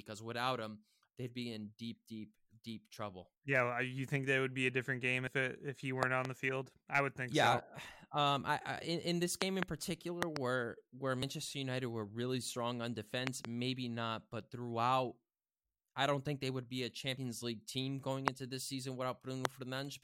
because without him, they'd be in deep, deep, deep trouble. Yeah, you think that would be a different game if it if he weren't on the field? I would think. Yeah, so. um, I, I in, in this game in particular, where where Manchester United were really strong on defense, maybe not, but throughout I don't think they would be a Champions League team going into this season without Bruno Fernandes